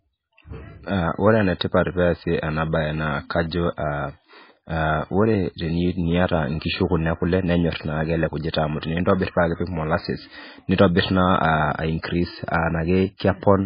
Ore ene tipat peesi ena baye naa kajo aa aa ore teniyata inkishu kuna e kule nenyor naake ele kujita amu tenintobir paake ipik moluses nitobir naa aa aincrease aa enake kepon